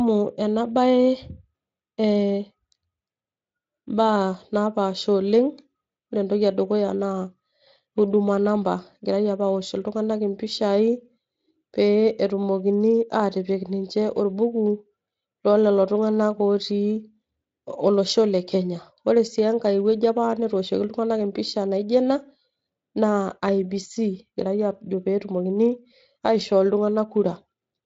ena bae imbaa napaasha oleng'. Ore entoki e dukuya naa Huduma number, egirai opa aosh iltung'ana empishai pee etumoki atipik ninche olbuku loo lelo tung'ana ootii olosho le Kenya. Ore sii enkai wueji opa netooshieki iltung'ana empisha naijo ena, naa IEBC naa pee etumokini aishoo iltung'ana kura